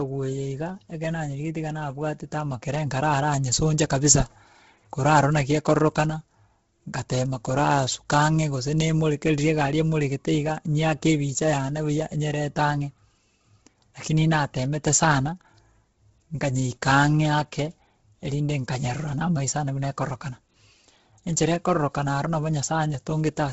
eye iga ekere nanyerigereti iga nabwatete amakere nkarara nyesoncha kabisa kora rora naki ekororokana, ngatema koraa suka ang'e gose na emoreke riria egari emoregete iga nyiake ebicha yane buya nyerete ang'e, lakini natemete sana nkanyeika ang'e ake erinde nkanyerora na amaiso ane buna ekororekana. Enchera ekororekana aro nabo nyasaye anyetongete